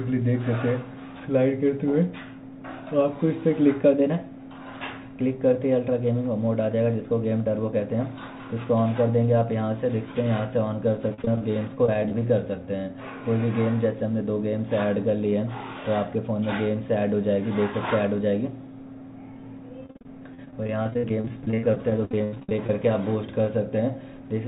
simply देख सकते हैं स्लाइड करते हुए तो आपको इस पर क्लिक कर देना है क्लिक करते ही अल्ट्रा गेमिंग मोड आ जाएगा जिसको गेम टर्बो कहते हैं इसको ऑन कर देंगे आप यहाँ से देखते हैं यहाँ से ऑन कर सकते हैं और गेम्स को ऐड भी कर सकते हैं कोई भी गेम जैसे हमने दो गेम्स ऐड कर लिए हैं तो आपके फ़ोन में गेम्स ऐड हो जाएगी देख सकते ऐड हो जाएगी और यहाँ से गेम्स प्ले करते हैं तो गेम्स प्ले करके आप बूस्ट कर सकते हैं देख